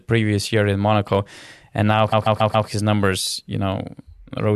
previous year in Monaco, and now his numbers, you know, rose